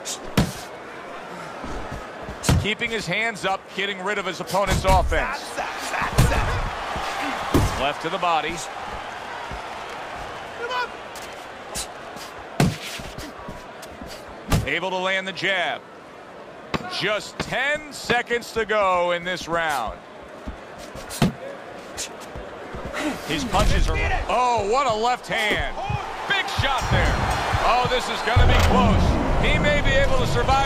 keeping his hands up, getting rid of his opponent's offense. Left to the body. Able to land the jab. Just 10 seconds to go in this round. His punches are... Oh, what a left hand. Big shot there. Oh, this is going to be close. He may be able to survive